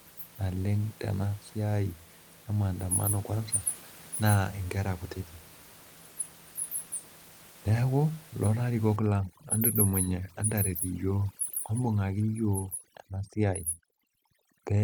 naleng' tena siai e maandamano kwanza naa inkera kutiti. Neeku ilarikok lang entudumunye entaret iyiok, ebung'akiti iyiok ena siai pee kipwo